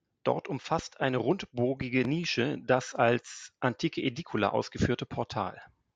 Dort umfasst eine rundbogige Nische das als antike Ädikula ausgeführte Portal.